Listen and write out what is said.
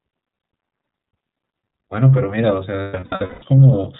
Bueno, pero mira, o sea, de verdad es como